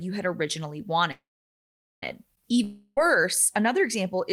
you had originally wanted. Even worse, another example